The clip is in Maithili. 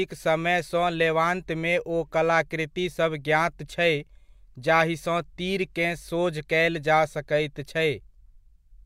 समयसँ लेवांतमे ओ कलाकृतिसभ ज्ञात छै जाहिसँ तीरकेँ सोझ कयल जा सकैत छै।